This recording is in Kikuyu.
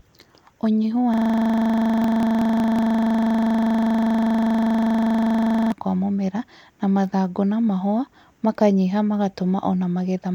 Unyihu wa kwa mũmera na mathangũ na mahũa makanyiha magatũma ona magetha